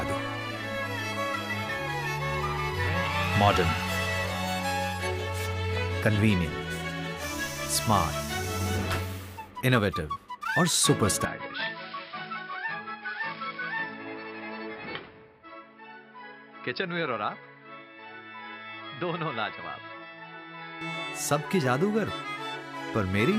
जादू modern convenient smart innovative और super stylish kitchenware और आप दोनों लाजवाब सबकी जादूगर पर मेरी